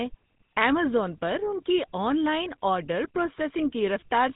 Amazon پر ان کی آن لائن آرڈر پروسیسنگ کی رفتار